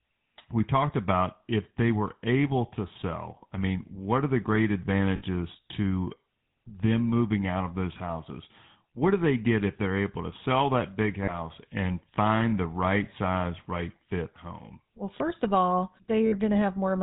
we talked about if they were able to sell, I mean, what are the great advantages to them moving out of those houses? What do they get if they're able to sell that big house and find the right size, right fit home? Well, first of all, they going to have more